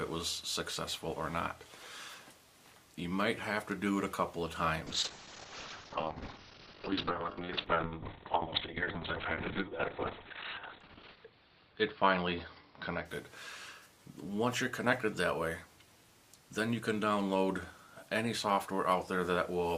it was successful or not. You might have to do it a couple of times. Um, please bear with me, it's been almost a year since I've had to do that, but it finally connected. Once you're connected that way, then you can download any software out there that will